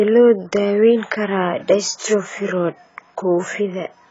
loo daweyn karaa dystrophy rod koofida?